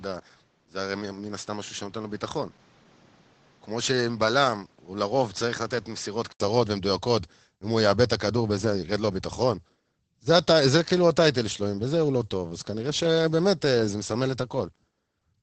יודע, זה הרי מן הסתם משהו שנותן לו ביטחון. כמו שעם בלם, הוא לרוב צריך לתת מסירות קצרות ומדויקות אם הוא יאבד את הכדור בזה, ירד לו הביטחון. זה, זה, זה כאילו הטייטל שלו, אם בזה הוא לא טוב, אז כנראה שבאמת אה, זה מסמל את הכל.